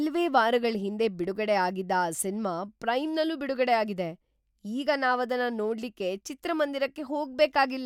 ಕೆಲ್ವೇ ವಾರಗಳ್ ಹಿಂದೆ ಬಿಡುಗಡೆ ಆಗಿದ್ದ ಆ ಸಿನ್ಮಾ ಪ್ರೈಮ್‌ನಲ್ಲೂ ಬಿಡುಗಡೆ ಆಗಿದೆ! ಈಗ ನಾವದನ್ನ ನೋಡ್ಲಿಕ್ಕೆ ಚಿತ್ರಮಂದಿರಕ್ಕೆ ಹೋಗ್ಬೇಕಾಗಿಲ್ಲ!